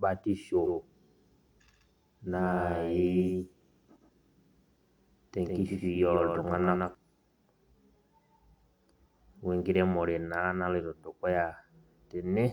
batisho nai tenkishui oltung'anak. Wenkiremore naa naloito dukuya tene,